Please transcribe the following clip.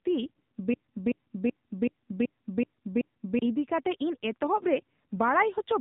bed ᱤᱫᱤ ᱠᱟᱛᱮ ᱤᱧ ᱮᱛᱚᱦᱚᱵ ᱨᱮ ᱵᱟᱰᱟᱭ ᱟᱪᱚ